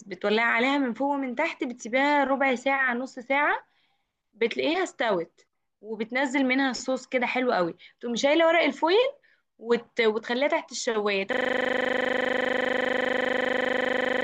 بتولعي عليها من فوق ومن تحت بتسيبيها ربع ساعة نص ساعة بتلاقيها استوت وبتنزل منها الصوص كده حلو قوي تقومي شايلة ورق الفويل وت... وتخليها تحت الشواية